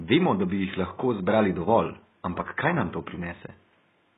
Vemo, da bi jih lahko zbrali dovolj, ampak kaj nam to prinese?